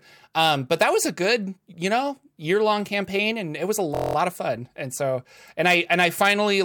Um, but that was a good, you know, year long campaign, and it was a lot of fun. And so, and I and I finally